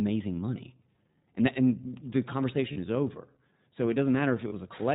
amazing money. And that, and the conversation is over. So it doesn't matter if it was a